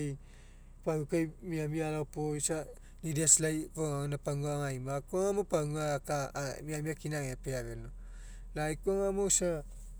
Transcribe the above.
paukai miamia alao puo isa leaders lai fou agania pagua agaima gakoa aga pagua alo miamia kina epea